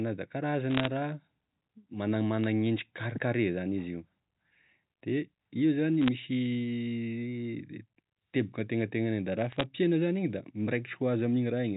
enazy raha mana endriky karekare zany izy io, de io zany misy temboky gn'ategnategnany agny da rafa pihana zany igny da mirekitry hoazy egny